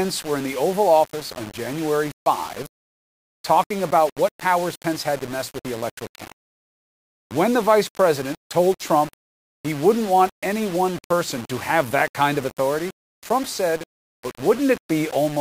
Pence were in the Oval Office on January 5 talking about what powers Pence had to mess with the electoral count. When the vice president told Trump he wouldn't want any one person to have that kind of authority, Trump said, But wouldn't it be almost